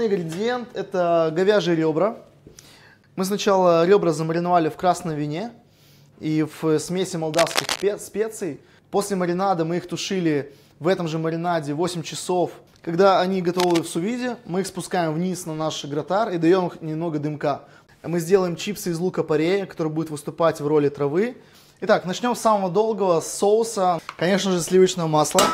ингредиент – это говяжьи ребра. Мы сначала ребра замариновали в красном вине – и в смеси молдавских специй. После маринада мы их тушили в этом же маринаде 8 часов. Когда они готовы в сувиде, мы их спускаем вниз на наш гратар и даем их немного дымка. Мы сделаем чипсы из лука-порея, который будет выступать в роли травы. Итак, начнем с самого долгого, с соуса, конечно же, сливочного масла.